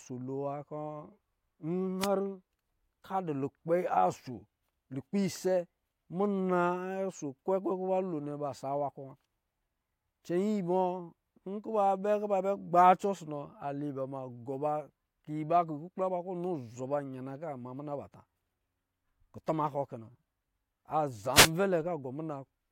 soo lonwa kɔ yari kɔ̄ adɔ̄ lukpɛ so mina aso kwekwe kɔ̄ ba lo nnɛ ba sa awa kɔ wa cɛnyi kɔ̄ ba bɛ kɔ̄ ba bɛ gbacɔ ɔsɔ nɔ a lɔɔ iba muna agɔ ba ka iba ka ikupla ba nzɔ ba yana ka ma muna ba ta kutuma kɔ̄ kɛ na ci zhavɛlɛ ka gɔ muna